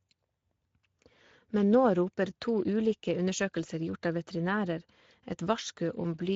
Men nå roper to ulike undersøkelser gjort av veterinærer et varsku om